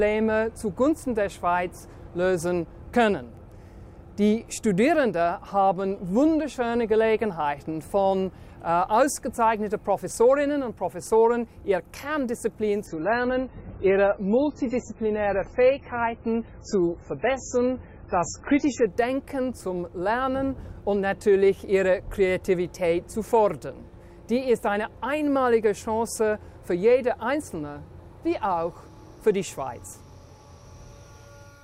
Probleme zugunsten der Schweiz lösen können. Die Studierenden haben wunderschöne Gelegenheiten von äh, ausgezeichneten Professorinnen und Professoren, ihre Kerndisziplin zu lernen, ihre multidisziplinäre Fähigkeiten zu verbessern, das kritische Denken zum Lernen und natürlich ihre Kreativität zu fordern. Die ist eine einmalige Chance für jede Einzelne, wie auch für die Schweiz.